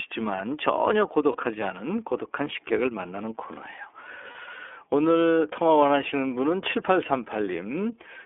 드시지만 전혀 고독하지 않은 고독한 식객을 만나는 코너예요. 오늘 통화 원하시는 분은 7838님.